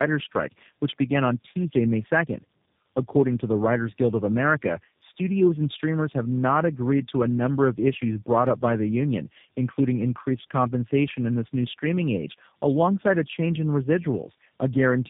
writer's strike, which began on Tuesday, May 2nd. According to the Writers Guild of America, studios and streamers have not agreed to a number of issues brought up by the union, including increased compensation in this new streaming age, alongside a change in residuals, a guaranteed